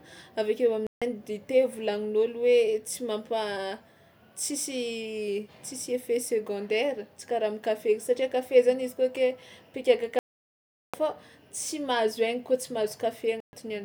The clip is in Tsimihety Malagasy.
avy akeo amin-jainy dite volagnin'ôlo hoe tsy mampa- tsisy tsisy effet secondaire tsy karaha am'kafe satria kafe zany izy koa ke mpigiàka fao tsy mahazo aigna kôa tsy mahazo kafe agnatin'ny